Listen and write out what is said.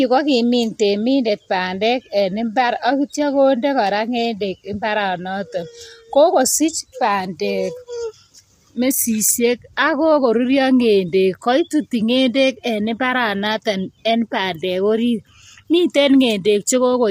yu kokimin temindet bandek en imbaar, chekonde kora ngedek imbaranotok. Kokosich bandek mesisiek, ako kokuryoo ngendek. Koitutii ngendek en imbaranotok, en bandek orit. Miten ngendek